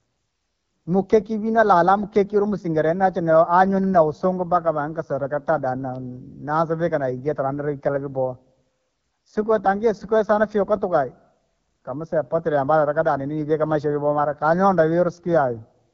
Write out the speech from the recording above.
mukeki ivi nalala mukeki ulumusinga lenacho newa anyoni naousungaba mpaka wankaselekela katadana na- nazovika naijetela ndri ikala vyaboa. Siku yotangie siku esana fyuka tuku aaha, kamasea potelea mbali lekada ninii vika amaisha yovomarekani kanyonda virusiku yaye.